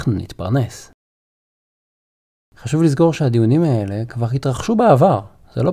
נתפרנס. חשוב לזכור שהדיונים האלה כבר התרחשו בעבר. זו לא